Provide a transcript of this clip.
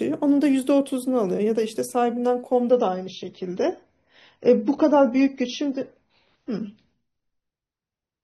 Onun da %30'unu alıyor. Ya da işte sahibinden komda da aynı şekilde. E, bu kadar büyük güç şimdi... Hı.